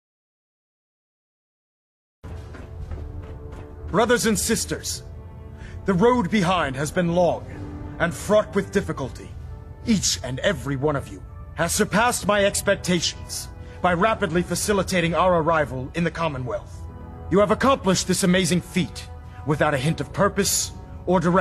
Brothers and sisters, the road behind has been long and fraught with difficulty. Each and every one of you has surpassed my expectations by rapidly facilitating our arrival in the Commonwealth. You have accomplished this amazing feat without a hint of purpose or